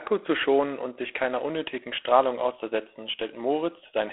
Akku zu schonen und sich keiner unnötigen Strahlung auszusetzen, stellt Moritz sein